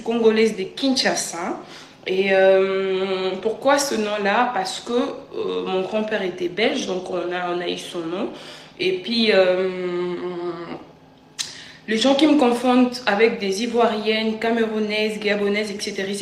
congolaise de Kinshasa. Et euh, pourquoi ce nom-là Parce que euh, mon grand-père était belge, donc on a, eu son nom. Et puis, euh, les gens qui me confondent avec des Ivoiriennes, Camerounaises, Gabonaises, etc., c'est